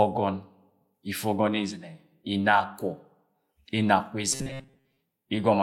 ọgọn ifẹ ọgọn izɨnẹ, ina akwọ ma Akwọ izɨnẹ, igọmọ